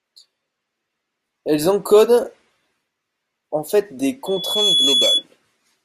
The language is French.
elles encodent en fait des contraintes globales